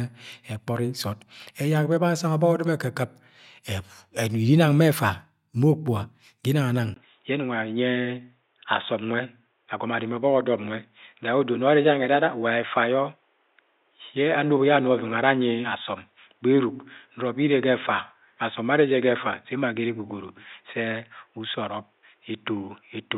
ẹkpori sọọd. Eyak bẹ asang ọdo̱m ekɨkɨp, arenang ma ẹfa ma ukpuga ginan anana yẹ anong anyi asọm nwe agọmọ areme ọbọk odom nwe ga yẹ odo nọ arre jẹ gange ga edada wa efa ayọ ye anobo yẹ ana oven nwẹ ara anyi asọm. Gberuk nọrọ bẹ ire ga efa, asọm bẹ arre iẹ ga ẹfa, sẹ emo agẹrẹ egoro sẹ uso ọrọb eto